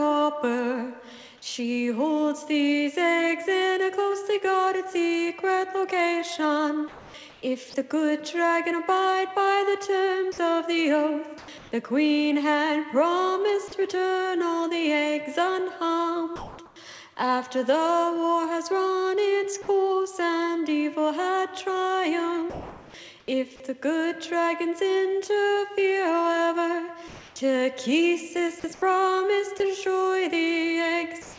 copper. She holds these eggs in a closely guarded secret location. If the good dragon abide by the terms of the oath, the queen had promised to return all the eggs unharmed. After the war has run its course and evil had triumphed, if the good dragons interfere, however, Takhisis has promised to destroy the eggs.